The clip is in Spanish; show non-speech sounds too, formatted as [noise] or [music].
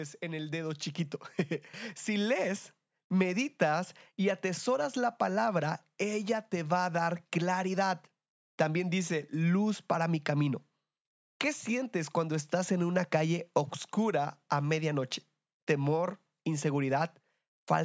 en el dedo chiquito. [laughs] si lees, meditas y atesoras la palabra, ella te va a dar claridad. También dice, luz para mi camino. ¿Qué sientes cuando estás en una calle oscura a medianoche? Temor, inseguridad, falta